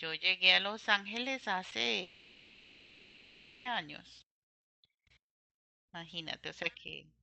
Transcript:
yo llegué a Los Ángeles hace años, imagínate, o sea que